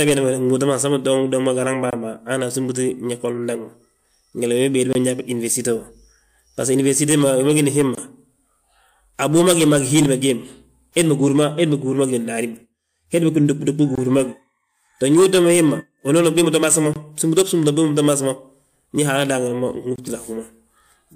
ma de mbúuta ma sam bidomandoman garaŋn bàa ma, hana súmbuuti eggoli undaŋ ma. Njali wii béede binyaa bo inifersite wo, bbasgo inifersite ma wi ma gíni hemma; Abów ma géd ma gihiili ma geed ma, hemma gihúri gí ndaani ma, hed ma wi gindúɓi gindúɓi gihúri ma gẃi. Mbon ndi we too mo hemma winooni ubin to mas mo, bsúmbuuto bsúmbuuti ubin to mas mo, ndi Haala daangina mo binhúbtile a hú ma.